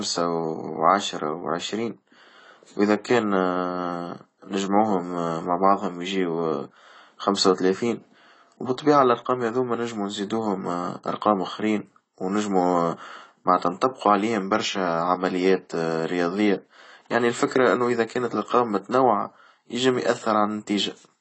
خمسة وعشرة وعشرين، وإذا كان نجمعوهم مع بعضهم يجيو خمسة وثلاثين، وبالطبيعة الأرقام هاذوما نجمو نزيدوهم أرقام آخرين، ونجمو معنتها نطبقو عليهم برشا عمليات رياضية يعني الفكرة إنه إذا كانت الأرقام متنوعة يجم يأثر على النتيجة.